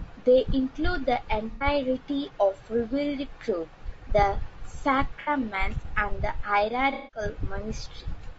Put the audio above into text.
They include the entirety of revealed truth, the sacraments and the hierarchical ministry.